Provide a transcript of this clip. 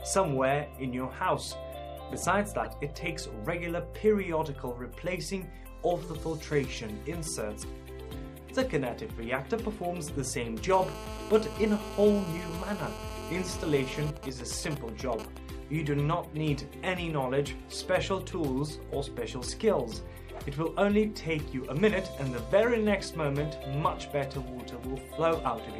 somewhere in your house. Besides that, it takes regular periodical replacing of the filtration inserts. The kinetic reactor performs the same job, but in a whole new manner. Installation is a simple job. You do not need any knowledge, special tools or special skills. It will only take you a minute and the very next moment much better water will flow out of